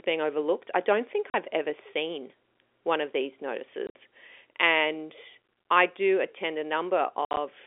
being overlooked. I don't think I've ever seen one of these notices. And I do attend a number of